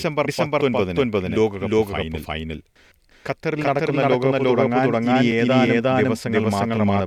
December പത്തൊൻപതിന് ലോകകപ്പ് final ഖത്തറിൽ നടക്കുന്ന ലോകകപ്പ് തുടങ്ങാൻ ഇനി ഏതാനും ദിവസങ്ങൾ